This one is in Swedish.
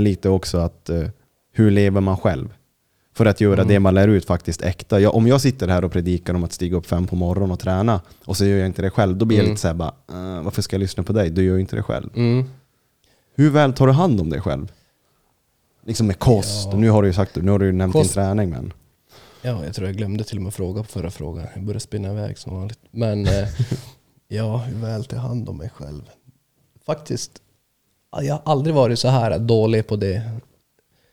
lite också att eh, hur lever man själv? För att göra mm. det man lär ut faktiskt äkta. Jag, om jag sitter här och predikar om att stiga upp fem på morgonen och träna och så gör jag inte det själv, då blir mm. jag lite såhär, bara, uh, varför ska jag lyssna på dig? Du gör ju inte det själv. Mm. Hur väl tar du hand om dig själv? Liksom med kost, ja. nu har du ju sagt nu har du nämnt kost. din träning men. Ja, jag tror jag glömde till och med fråga på förra frågan. Jag började spinna iväg som vanligt. Men eh, ja, hur väl tar jag hand om mig själv? Faktiskt jag har aldrig varit så här dålig på det